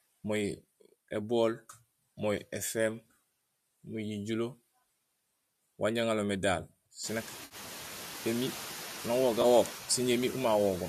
mooy ébool, mooy éféém, jéjulo; wanja uŋanlomé daal, sén nak émi, nang uwook gawook sénja émiir umé awogoom,